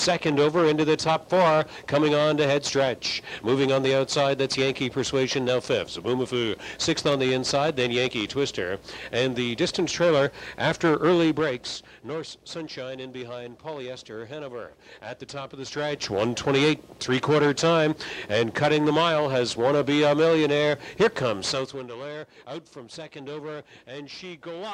Second over into the top four. Coming on down to head stretch. Moving on the outside, that's Yankee Persuasion, now fifth. Zabumafu, sixth on the inside, then Yankee Twister. And the distance trailer, after early breaks, Norse Sunshine in behind Polyester Hanover. At the top of the stretch, 128, three-quarter time, and cutting the mile has Wanna Be a Millionaire. Here comes Southwind Allaire, out from second over, and she glides